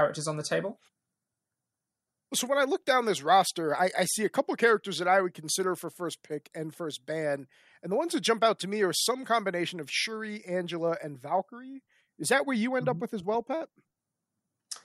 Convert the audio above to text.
characters on the table. So when I look down this roster, I, I see a couple characters that I would consider for first pick and first ban, and the ones that jump out to me are some combination of Shuri, Angela, and Valkyrie. Is that where you end up mm-hmm. with as well, Pat?